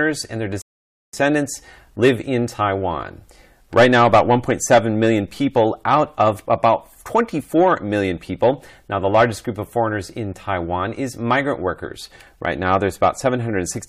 and their descendants live in Taiwan? Right now, about 1.7 million people out of about 24 million people. Now, the largest group of foreigners in Taiwan is migrant workers. Right now, there's about 716,000